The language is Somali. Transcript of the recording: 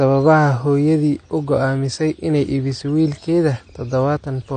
Sababaha hooyadii u go'aamisay inay iibiso wiilkeeda dadawatan